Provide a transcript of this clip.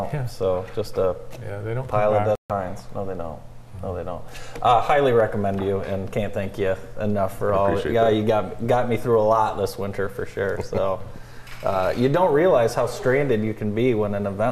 Yeah. So just a yeah, they don't pile of dead pines. No, they don't. No, they don't. Uh, highly recommend you, and can't thank you enough for all. Yeah, that. you got got me through a lot this winter for sure. So. Uh, you don't realize how stranded you can be when an event